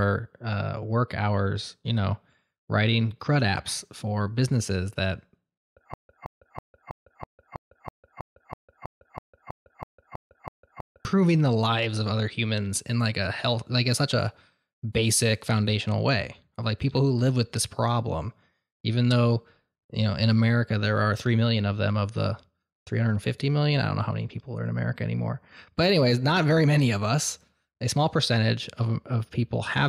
our uh, work hours, you know, writing CRUD apps for businesses that improving the lives of other humans in like a health like in such a basic foundational way of like people who live with this problem even though you know in america there are 3 million of them of the 350 million i don't know how many people are in america anymore but anyways not very many of us a small percentage of, of people have